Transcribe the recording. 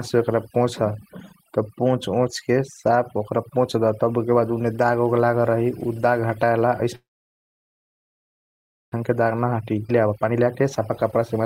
से ओकर पोष त पोस ओस के । साफ ओकर पोस दा तब उके बाद उमे दाग ओग लगल रही आइसनके उ दाग हायल आइसनक उ दाग न हटी लेवाब पनि लेवाके साफ कपड़ा से मज़ा